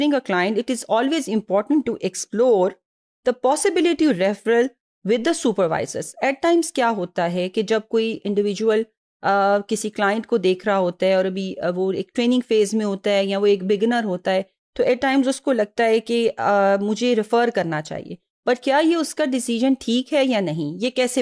a client, it is always important to explore the possibility of referral with the supervisors at times क्या होता है कि जब कोई इंडिविजुअल uh, किसी क्लाइंट को देख रहा होता है और अभी uh, वो एक ट्रेनिंग फेज में होता है या वो एक बिगिनर होता है तो एट टाइम्स उसको लगता है कि uh, मुझे रेफ़र करना चाहिए बट क्या ये उसका डिसीजन ठीक है या नहीं ये कैसे